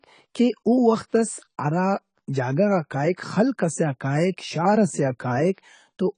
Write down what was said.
کہ او وختس ہرا جاگہ غا کائک، خلق ئسے آ کائک، شار ئسے آ کائک تو